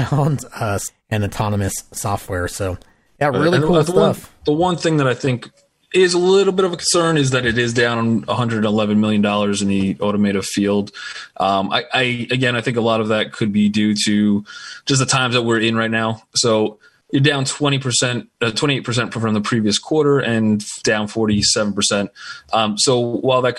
around uh, self and autonomous software. So, yeah, really uh, cool the stuff. One, the one thing that I think is a little bit of a concern is that it is down 111 million dollars in the automotive field. Um, I, I, again, I think a lot of that could be due to just the times that we're in right now. So you're down 20 percent, uh, 28 percent from the previous quarter, and down 47 percent. Um, so while that